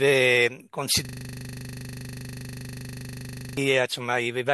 deve considerare vari, eh, insomma, i, i vari